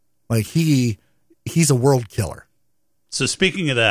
Like he, he's a world killer. So speaking of that,